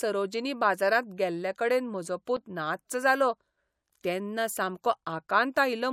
सरोजिनी बाजारांत गेल्लेकडेन म्हजो पूत नाच्च जालो तेन्ना सामको आकांत आयिल्लो